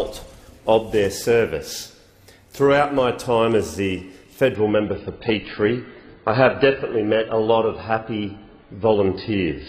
of their service. Throughout my time as the federal member for Petrie, I have definitely met a lot of happy volunteers,